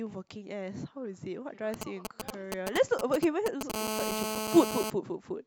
working as how is it what drives you in career let's look okay let's look for interest food food food food food